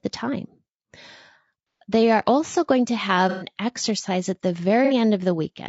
the time. They are also going to have exercise at the very end of the weekend,